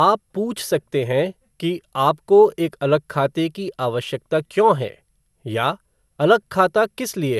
आप पूछ सकते हैं कि 'आपको एक अलग खाते की आवश्यकता क्यों है?' या 'अलग खाता किस लिए